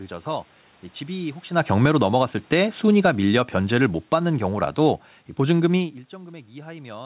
늦어서 집이 혹시나 경매로 넘어갔을 때 순위가 밀려 변제를 못 받는 경우라도 보증금이 일정 금액 이하이면